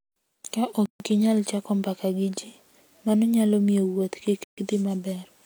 Ka ok inyal chako mbaka gi ji, mano nyalo miyo wuoth kik dhi maber.